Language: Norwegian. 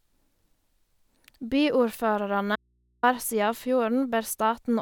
Byordførarane kvar side av fjorden ber staten